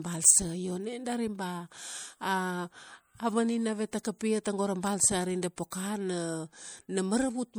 balsa. Io na dari ba, ava nina aveta kap ia tago ra balsa ari da poka na, na maravut